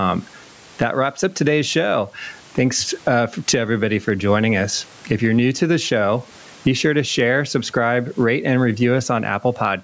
That wraps up today's show. Thanks uh, to everybody for joining us. If you're new to the show, be sure to share, subscribe, rate, and review us on Apple